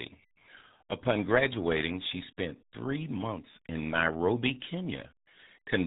Upon graduating, she spent 3 months in Nairobi, Kenya,